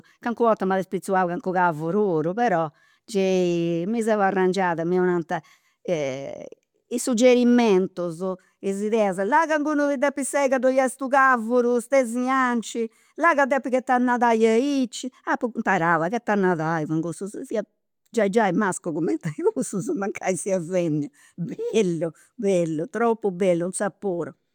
calincuna 'orta m'at spizuau calincunu cavuru puru, però gei mi seu arrangiat, mi 'onant i' suggerimentus is ideas, là ca inguni non ti depis sei ca ddoi est unu cavuru, stesianci, là ca depis ghetai a nadai aicci, apu imparau a ghetà a nadai cu' i cussus, fia giai giai mascu cumenti a i cussus. Mancai sia femina, bellu bellu tropu bellu insaras puru